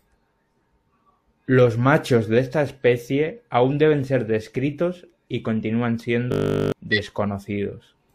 Los machos de esta especie aún deben ser descritos y continúan siendo desconocidos.